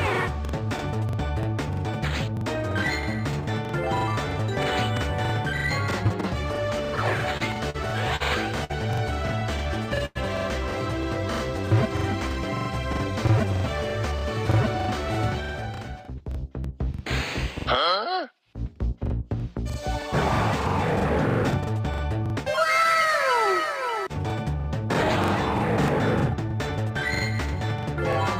Huh?